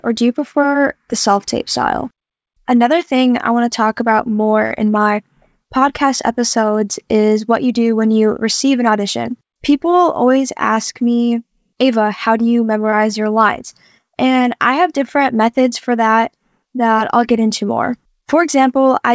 or do you prefer the self tape style? Another thing I want to talk about more in my podcast episodes is what you do when you receive an audition. People always ask me, Ava, how do you memorize your lines? And I have different methods for that that I'll get into more. For example, I